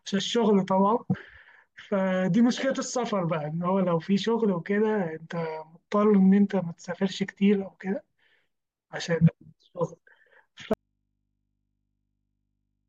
عشان الشغل طبعا فدي مشكلة السفر بقى إن هو لو في شغل وكده أنت مضطر إن أنت ما تسافرش كتير أو كده عشان الشغل ف